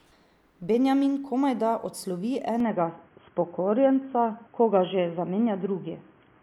Benjamin komajda odslovi enega spokorjenca, ko ga že zamenja drugi.